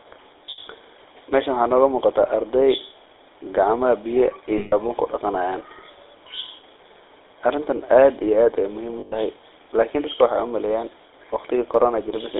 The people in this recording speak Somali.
waxaa nooga muuqda ardey gacmaha biya iyo sabuun ku daqani haayan dadka waxeey umaleyana in waqtigi corona bes